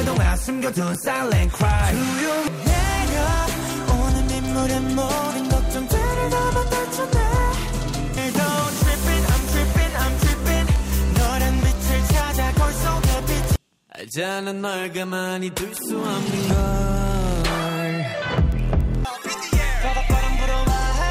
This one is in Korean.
남겨둔 silent cry 조용 내려오는 민물에 모든 걱정들을 담아 떨쳐내 Don't trippin' I'm trippin' I'm t r i p i n 너란 빛을 찾아 거울 속 빛이 알잖아 널 가만히 둘수 없는 걸그